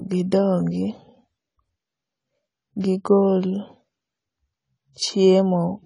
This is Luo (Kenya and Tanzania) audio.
gidongi gigol chiemo